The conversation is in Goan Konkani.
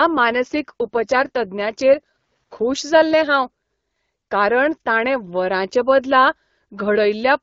मानसीक उपचारतज्ञाचेर खूश जाल्लें हांव कारण ताणें वरांचे बदला घडयल्ल्या